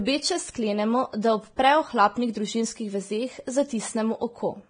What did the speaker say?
Ljubeče sklenemo, da ob preohlapnih družinskih vezeh zatisnemo oko.